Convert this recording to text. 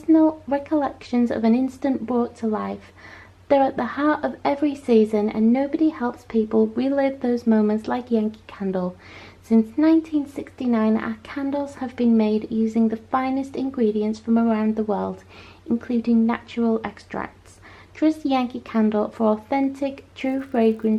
personal recollections of an instant brought to life. They're at the heart of every season and nobody helps people relive those moments like Yankee Candle. Since 1969, our candles have been made using the finest ingredients from around the world, including natural extracts. Trust Yankee Candle for authentic, true fragrances